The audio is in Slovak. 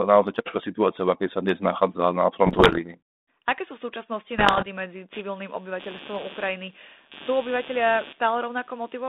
naozaj ťažká situácia, v akej sa dnes nachádza na frontovej línii. Aké sú v súčasnosti nálady medzi civilným obyvateľstvom Ukrajiny? Sú obyvateľia stále rovnako motivovaní